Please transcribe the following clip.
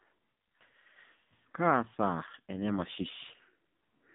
Kaa saa ene masishi?